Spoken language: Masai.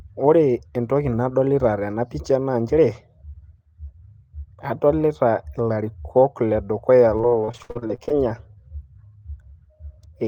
Ore entoki nadolita tena picha naa njere, kadolita ilarikok ledukuya lolosho le Kenya,